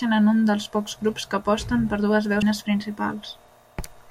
en un dels pocs grups que aposten per dues veus femenines principals.